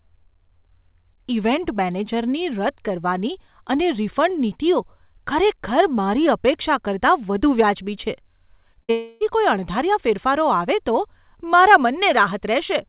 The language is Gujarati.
ઈવેન્ટ મેનેજરની રદ કરવાની અને રિફંડ નીતિઓ ખરેખર મારી અપેક્ષા કરતાં વધુ વાજબી છે. કોઈ અણધાર્યા ફેરફારો આવે તો, મારા મનને રાહત રહેશે.